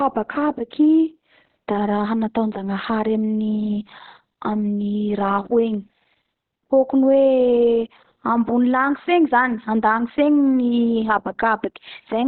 habakabaky da raha nataonJagnahary aminy aminy raho egny hokany hoe ambony lagnitsy egny adagnitsy egny ny habakabaky zay